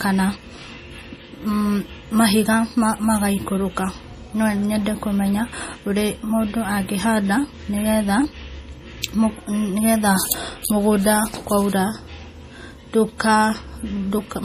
kana mahiga magaikũrũka. No nyende kũmenya ũrĩa mũndũ angĩhanda nĩgetha, mũgũnda nĩgetha mũgũnda kwaura ndũka,